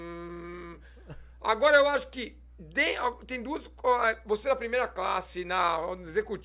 Hum, agora eu acho que de, tem duas. Você na primeira classe, na